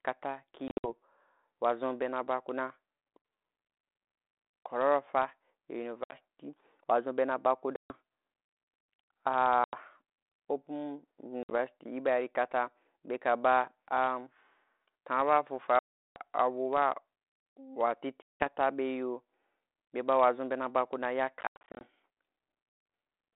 kata kifan wadʒun be naku dan, kwarar fa yuniv asti wadʒun be na baku dan a open a yunwer sily ibeari kofa be ka baatan baa funfu abubaa titi kata bei yo be ba wadʒun bena baku dan yakasin